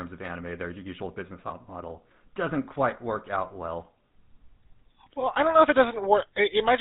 of anime. Their usual business model doesn't quite work out well. Well, I don't know if it doesn't work. It might